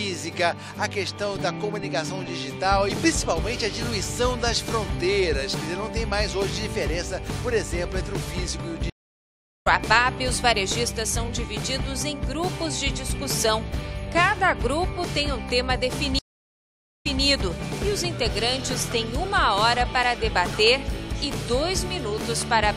física, a questão da comunicação digital e principalmente a diluição das fronteiras, quer dizer, não tem mais hoje diferença, por exemplo, entre o físico e o wrap-up, os varejistas são divididos em grupos de discussão. Cada grupo tem um tema definido e os integrantes têm uma hora para debater e dois minutos para